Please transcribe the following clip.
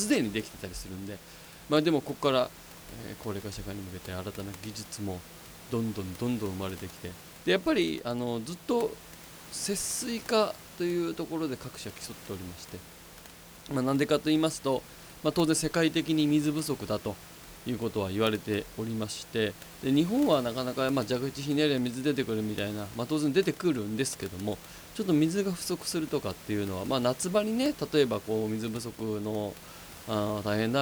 でにできてたりするんでまあでもここから、えー、高齢化社会に向けて新たな技術もどんどんどんどん生まれてきてでやっぱりあのずっと節水化というところで各社競っておりまして、まあ、なんでかと言いますと、まあ、当然世界的に水不足だということは言われておりましてで日本はなかなか、まあ、蛇口ひねり水出てくるみたいな、まあ、当然出てくるんですけどもちょっと水が不足するとかっていうのは、まあ、夏場にね例えばこう水不足のあ大変だ